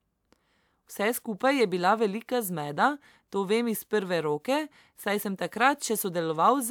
Vse skupaj je bila velika zmeda, to vem iz prve roke, saj sem takrat še sodeloval